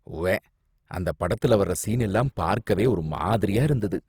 உவ்வே! அந்த படத்துல வர்ற சீன் எல்லாம் பார்க்கவே ஒரு மாதிரியா இருந்தது.